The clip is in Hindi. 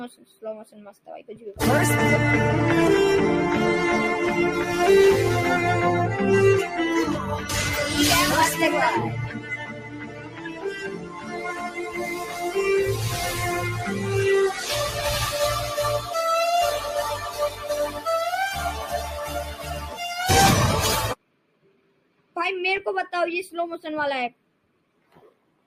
मोशन स्लो मोशन मस्त है भाई कुछ भी को बताओ ये स्लो मोशन वाला ऐप